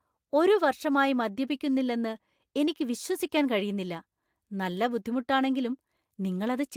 ഒരു വർഷമായി മദ്യപിക്കുന്നില്ലെന്ന് എനിക്ക് വിശ്വസിക്കാൻ കഴിയുന്നില്ല! നല്ല ബുദ്ധിമുട്ടാണെങ്കിലും നിങ്ങൾ അത്